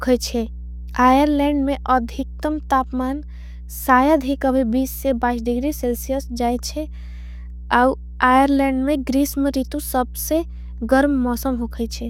होगाईच्छे Ireland. में अधिक्तम तापमान सायधिक दिग्री सेलसियस जाएच्छे। आयर लेंड में ग्रीस में रितु सबसे गर्म मौसम होगाईच्छे।